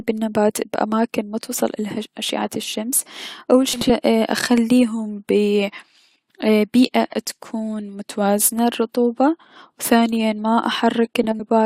بنبات بأماكن متوصل الها اشعة الشمس اول شي اخليهم ب بيئة اتكون متوازنة الرطوبة و ثانيا ما احرك النبات